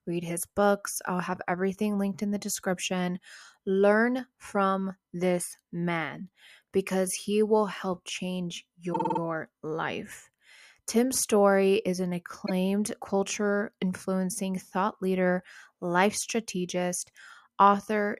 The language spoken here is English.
read his books. I'll have everything linked in the description. Learn from this man because he will help change your life. Tim Storey is an acclaimed culture influencing thought leader, life strategist, author,